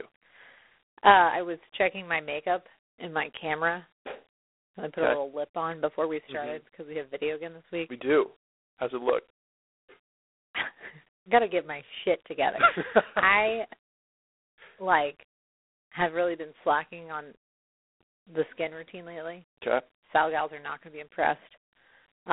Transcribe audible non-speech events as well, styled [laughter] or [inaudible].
Uh, I was checking my makeup and my camera. I put okay. a little lip on before we mm-hmm. started because mm-hmm. we have video again this week. We do. How's it look? [laughs] Got to get my shit together. I [laughs] like have really been slacking on the skin routine lately. Okay. Sal gals are not going to be impressed.